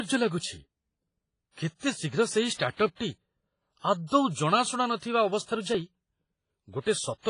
ଲାଗୁଛି, କେତେ ଶୀଘ୍ର ସେହି ଷ୍ଟାର୍ଟଅପ୍‌ଟି ଆଦୌ ଜଣାଶୁଣା ନଥିବା ଅବସ୍ଥାରୁ ଯାଇ ଗୋଟିଏ ଶତ